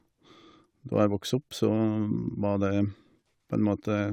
Da jeg vokste opp, så var det på en måte...